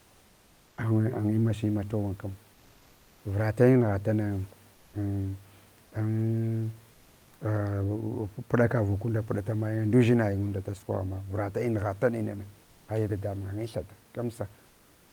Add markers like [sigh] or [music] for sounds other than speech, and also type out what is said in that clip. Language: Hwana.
anyi mashama tima towan kina, vure tayin nugha tuna an [hesitation] puɗaka vukunda puta mayin, ndʒinayin’nganda dasukwagha ma. Vurutayin nugha tama inanana. Aya dadamungaɗ ayin thada gamsa,